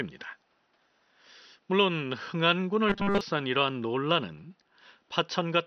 됩니다. 물론 흥안군을 둘러싼 이러한 논란은 파천